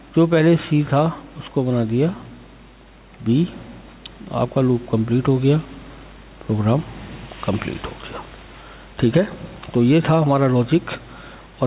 जो पहले सी था उसको बना दिया बी आपका लूप कंप्लीट हो गया प्रोग्राम कंप्लीट हो गया ठीक है तो ये था हमारा लॉजिक और